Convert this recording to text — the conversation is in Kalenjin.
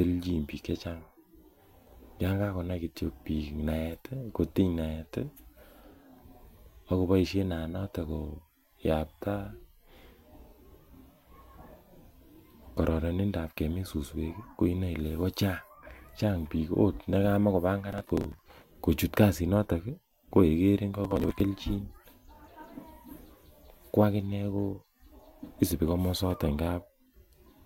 kelchin bik Che Chang yon kanai bik Kityo naet kotiny naet akoboisien naanaton koyapta kororonindo ab kemin suswek inoe ile kochang bik okot nekamakopanganat kochut kasinatok ko ye kerin ko kanyor kelchin ko aginee kosubi komasato ngap